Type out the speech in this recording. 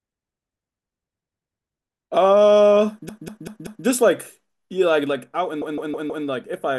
Uh just like yeah, like like out in like if